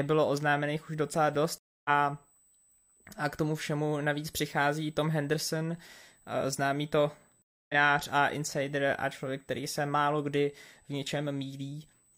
bylo oznámených už docela dost a, a k tomu všemu navíc přichází Tom Henderson, známý to novinář a insider a člověk, který se málo kdy v něčem mílí,